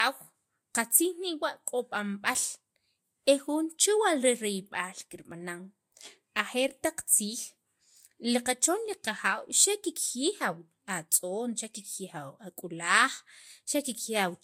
qatzij newa' k'o b'anb'al e juun chewa' ririyb'al kirb'anan ajeer taq tziij li qachon li qajaaw xa' kikjiyij atz'on xa' kikjiyij ak'ulaj xa